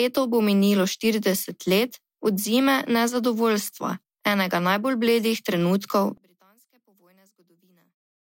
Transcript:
leto bo minilo štirideset let od zime nezadovoljstva, enega najbolj bledih trenutkov britanske povojne zgodovine.